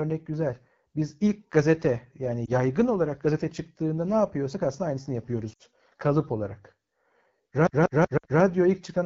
örnek güzel. Biz ilk gazete yani yaygın olarak gazete çıktığında ne yapıyorsak aslında aynısını yapıyoruz. Kalıp olarak. Radyo ilk çıktığında